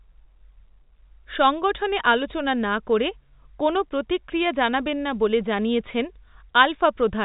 সংগঠনে আলোচনা না করে, কোনও প্রতিক্রিয়া জানাবেন না বলে জানিয়েছেন, আলফাপ্রধান